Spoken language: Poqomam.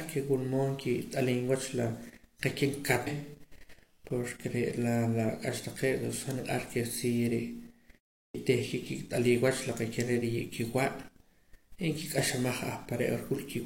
ke wula modo nkit'aliim wach la qa'keh nkatwa porque re' la la ak'ach taqee' pus han niq'ar ke si re' kitihka kit'alii wach la qa'keh re' riye' kiwa' y nkik'axamaj ar ahpare' wula